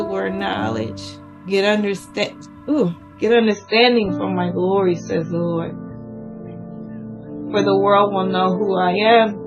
word mm-hmm. knowledge. Get understand. Ooh, get understanding for my glory, says the Lord. For the world will know who I am,